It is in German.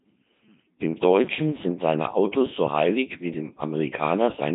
Dem Deutschen sind seine Autos so heilig wie dem Amerikaner seine